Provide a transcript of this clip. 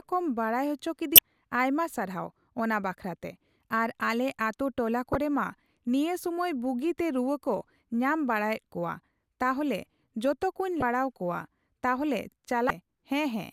ᱠᱚᱢ ᱵᱟᱲᱟᱭ ᱪᱚ ᱠᱤᱫᱤᱧᱟ ᱟᱭᱢᱟ ᱥᱟᱨᱦᱟᱣ ᱚᱱᱟ ᱵᱟᱠᱷᱨᱟᱛᱮ ᱾ᱟᱨ ᱟᱞᱮ ᱟᱛᱩ ᱴᱚᱞᱟ ᱠᱚᱨᱮ ᱢᱟ ᱱᱤᱭᱟᱹ ᱥᱩᱢᱟᱹᱭ ᱵᱩᱜᱤᱛᱮ ᱨᱩᱣᱟᱹ ᱠᱚ ᱧᱟᱢ ᱵᱟᱲᱟᱭᱮᱜ ᱠᱚᱣᱟ ᱛᱟᱦᱞᱮ ᱡᱚᱛᱚ ᱠᱚᱧ ᱵᱟᱲᱟᱣ ᱠᱚᱣᱟᱹᱧ, ᱛᱟᱞᱦᱮ ᱪᱟᱞᱟᱜᱼᱟᱞᱮ ᱦᱮᱸ ᱦᱮᱸ